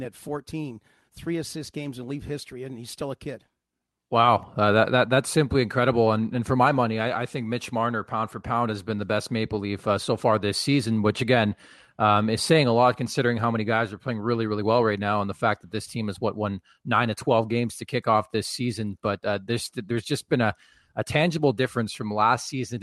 at 14 three assist games and leave history, and he's still a kid. Wow, uh, that that that's simply incredible. And and for my money, I, I, think Mitch Marner, pound for pound, has been the best Maple Leaf uh, so far this season. Which again um, is saying a lot, considering how many guys are playing really, really well right now, and the fact that this team is what won nine to twelve games to kick off this season. But uh, there's there's just been a a tangible difference from last season